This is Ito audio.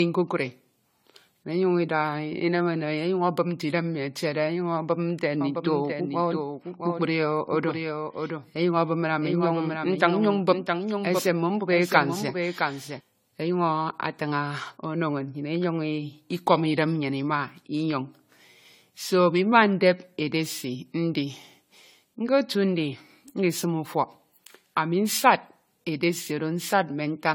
nkokud e, inyuñ ida ineme nneme. Enye ọnyuñ ebup nte idem mmi etiede, ebup ndito, ọ kpukpru oro, enyuñ ebup min ami nyuñ ntiñ, nyuñ mbup esie mmo, mbup eka nsie enyuñ atiñ ono inñ nnyin inyuñ ikọm idem nnyin ima, inyoño, so, ami mmandep edesi ndi, nkotu ndi, ndisim ufọk, ami nsad edesi oro, nsad mme ntan